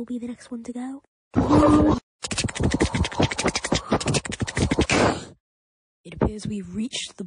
be the next one to go? It appears we've reached the